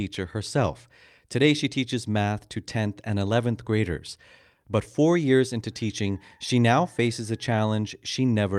teacher herself. Today, she teaches math to 10th and 11th graders. But four years into teaching, she now faces a challenge she never